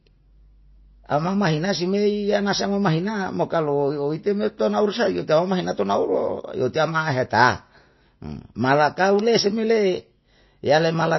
ama mahina si mei yana sama mahina, mo kalu o'ite me to na urusa ke tau ma uruo. Yo tiam a heta? malakau le se me le'e, yale malakau